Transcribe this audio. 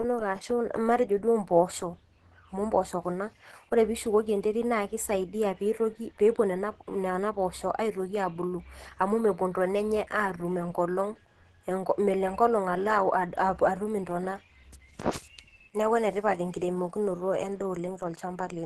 inonok arashu matejoo duo mpoosho amu mpooosho kuna ko=reee pishukokii eneterit naa kisaidia aitoki abuluu amuu mepuo intona enye apuuo adol enkolong niakuu ene tipat enkiremokinoree endaa too lchamba lino.